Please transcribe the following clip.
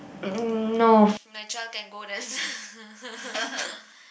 mm no my child can go there